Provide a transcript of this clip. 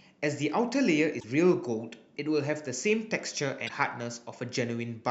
as the outer layer is real gold it will have the same texture and hardness of a genuine